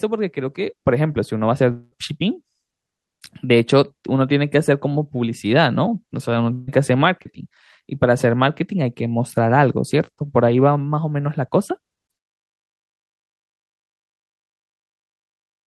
eso porque creo que, por ejemplo, si uno va a hacer dropshipping, de hecho, uno tiene que hacer como publicidad, ¿no? O sea, uno tiene que hacer marketing. Y para hacer marketing hay que mostrar algo, ¿cierto? Por ahí va más o menos la cosa.